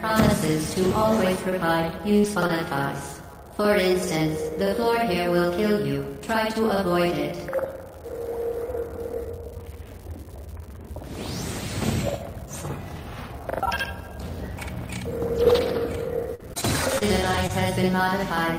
promises to always provide useful advice. For instance, the floor here will kill you, try to avoid it. device has been modified